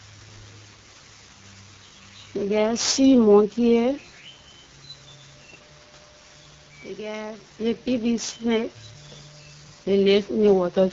ley get sea monkey ley get ley big big snake ley live in ley water